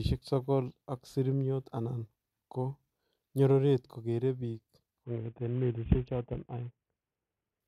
sokool ak sirimyoot anan ko nyororeet kokeree biik kong'eteen melisiek choton aeng .